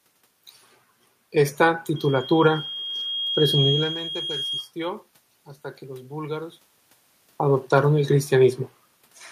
Esta titulatura presumiblemente persistió hasta que los búlgaros adoptaron el cristianismo.